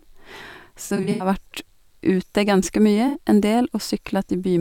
Så vi har vært ute ganske mye en del, og syklet i